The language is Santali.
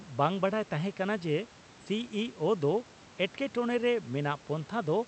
ᱵᱟᱝ ᱵᱟᱰᱟᱭ ᱛᱟᱦᱮᱸ ᱠᱟᱱᱟ ᱡᱮ, ᱥᱤ ᱤ ᱳ (CEO) ᱫᱚ ᱮᱴᱠᱮᱴᱚᱲᱮ ᱨᱮ ᱢᱮᱱᱟᱜ ᱯᱟᱱᱛᱷᱟ ᱫᱚ